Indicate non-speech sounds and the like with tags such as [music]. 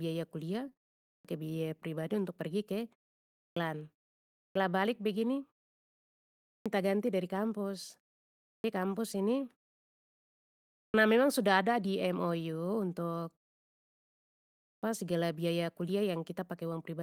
biaya kuliah pake biaya pribadi untuk pergi ke thailand, setelah balik begini, minta ganti dari kampus kampus ini karna memang sudah ada di mou untuk [hesitation] segala biaya kuliah yang kita pake uang pribadi